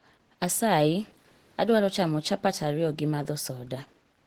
Asayi, adwaro chamo chapt ariyo gi madho soda.